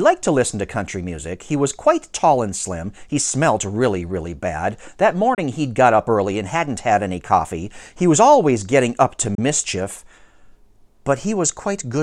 liked to listen to country music, he was quite tall and slim, he smelt really, really bad. That morning he'd got up early and hadn't had any coffee. He was always getting up to mischief, but he was quite good